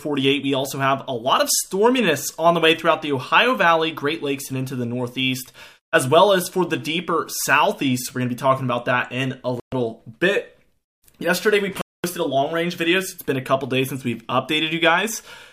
48, we also have a lot of storminess on the way throughout the Ohio Valley, Great Lakes, and into the Northeast, as well as for the deeper Southeast. We're going to be talking about that in a little bit. Yesterday, we posted a long-range video. So it's been a couple days since we've updated you guys.